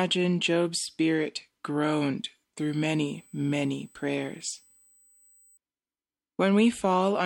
imagine Job's spirit groaned through many, many prayers. When we fall on